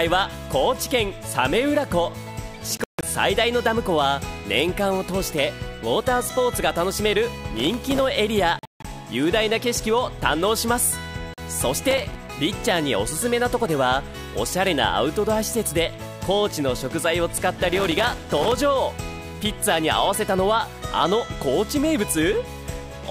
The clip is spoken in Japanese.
回は高知県サメ浦湖四国最大のダム湖は年間を通してウォータースポーツが楽しめる人気のエリア雄大な景色を堪能しますそしてリッチャーにおすすめなとこではおしゃれなアウトドア施設で高知の食材を使った料理が登場ピッツァに合わせたのはあの高知名物